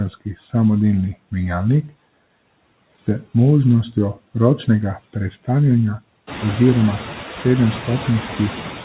samodejni menjalnik z možnostjo ročnega prestavljanja oziroma sedemstopenjski